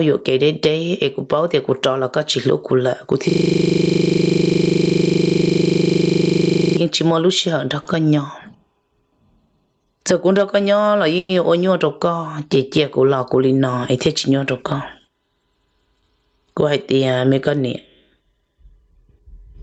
dụ cái đấy đấy e cụ bảo thì cụ trò là cái chỉ lúc cụ là cụ thiết yên chỉ mò lúc xí hận cái có nhỏ giờ cũng đó có nhỏ là yên ô nhỏ đâu có chị chị cụ là cụ linh nọ e thiết chỉ nhỏ đâu có cụ hay tiền à, mấy con nè